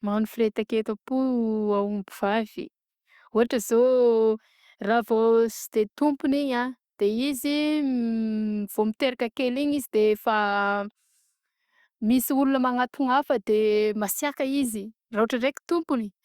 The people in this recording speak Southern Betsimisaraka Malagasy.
magnano firetek- fireteketam-po aomby vavy ôhatra zao raha vao sy de tompogny igny a de izy miteraka kely igny izy de efa misy olona magnantona hafa de masiàka izy raha ohatra ndray ka tompony